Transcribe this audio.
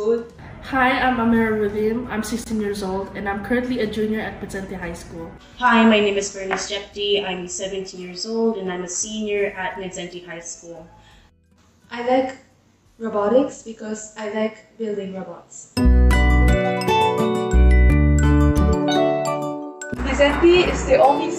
Hi, I'm Amira William. I'm 16 years old and I'm currently a junior at Vicente High School. Hi, my name is Bernice Jepti. I'm 17 years old and I'm a senior at Vicente High School. I like robotics because I like building robots. Vicente is the only